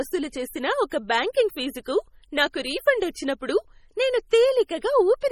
వసూలు చేసిన ఒక బ్యాంకింగ్ ఫీజుకు నాకు రిఫండ్ వచ్చినప్పుడు నేను తేలికగా ఊపిరి